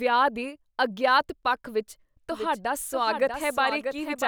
ਵਿਆਹ ਦੇ ਅਗਿਆਤ ਪੱਖ ਵਿੱਚ ਤੁਹਾਡਾ ਸੁਆਗਤ ਹੈ ਬਾਰੇ ਕੀ ਵਿਚਾਰ